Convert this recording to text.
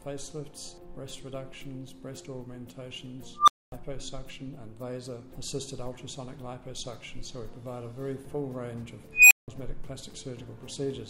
facelifts, breast reductions, breast augmentations, liposuction, and vaser assisted ultrasonic liposuction. So we provide a very full range of cosmetic plastic surgical procedures.